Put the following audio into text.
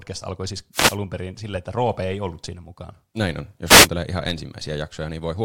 alkoi siis alun perin silleen, että Roope ei ollut siinä mukaan. Näin on. Jos kuuntelee ihan ensimmäisiä jaksoja, niin voi